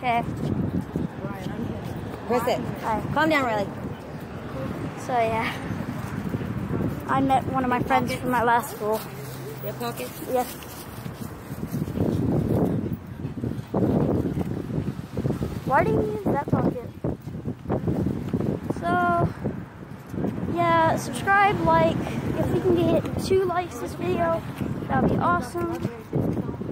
Okay. Press it. Right. Calm down, Riley. So yeah. I met one of my friends from my last school. Your pocket? Yes. Why did you use that pocket? So, yeah, subscribe, like. If we can get two likes this video, that would be awesome.